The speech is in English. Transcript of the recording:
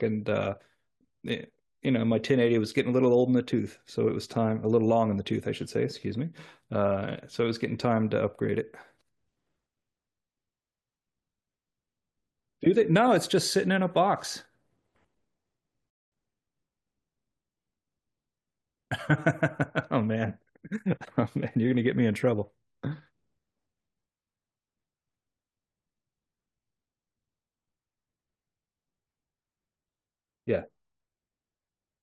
and uh, eh, you know my 1080 was getting a little old in the tooth, so it was time a little long in the tooth, I should say. Excuse me. Uh, so it was getting time to upgrade it. Do they? No, it's just sitting in a box. Oh man, oh man, you're gonna get me in trouble. Yeah,